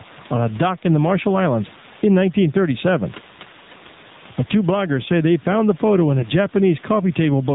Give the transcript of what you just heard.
on a dock in the Marshall Islands in 1937. But two bloggers say they found the photo in a Japanese coffee table book